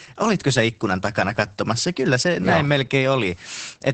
Olitko sä ikkunan takana katsomassa? Kyllä se näin melkein oli. Et,